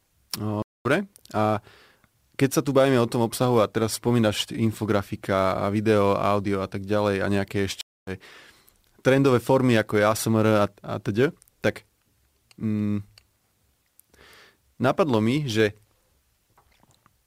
Dobre. A keď sa tu bavíme o tom obsahu a teraz spomínaš infografika a video, audio a tak ďalej a nejaké ešte, trendové formy ako je ASMR a, a teď, tak mm, napadlo mi, že